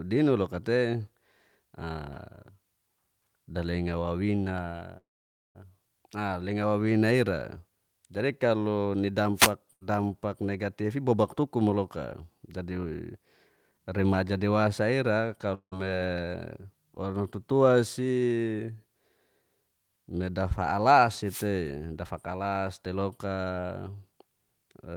loka te dalenga wawina, lenga wawina ira jadi kalu nidampak-dampak negatif'i bobak tuku mo loka, jadi remaja dewasa ira kalu'e orang tutuasi nedafa alasi te dafakalas te loka.